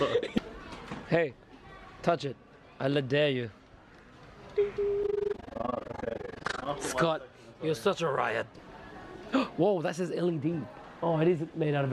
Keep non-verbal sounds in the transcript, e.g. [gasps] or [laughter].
Hey, Touch it. I dare you. Oh, okay. Scott, you're such a riot. [gasps] Whoa, that says LED. Oh, it is made out of